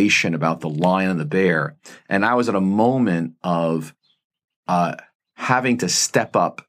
about the lion and the bear, and I was at a moment of uh, having to step up